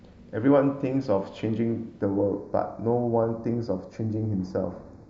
everyone thinks of changing the world but no one thinks of changing himself